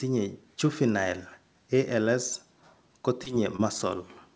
chetinye juvinle ALS, kotinye muscle